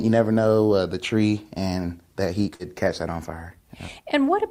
You never know uh, the tree, and that heat could catch that on fire. And what